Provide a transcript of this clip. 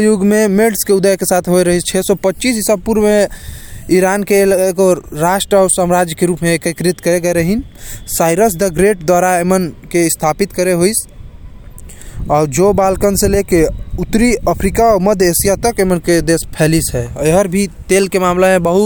के बहुत